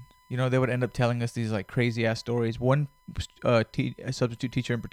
You know, they would end up telling us these like crazy ass stories. One uh, substitute teacher in